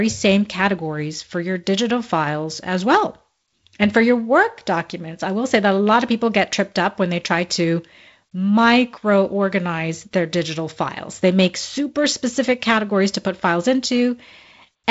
same categories for your digital files as well. And for your work documents, I will say that a lot of people get tripped up when they try to micro organize their digital files. They make super specific categories to put files into.